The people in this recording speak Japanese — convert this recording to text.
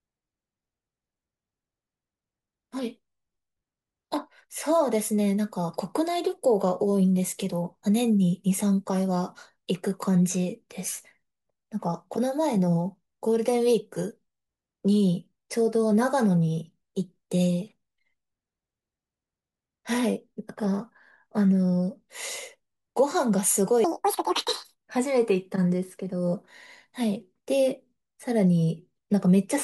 はい。あ、そうですね。なんか国内旅行が多いんですけど、年に2、3回は行く感じです。なんかこの前のゴールデンウィークにちょうど長野に行って、はい。なんか、あの、ご飯がすごい美味しくてよかったです。初めて行ったんですけど、はい。で、さらになんかめっちゃ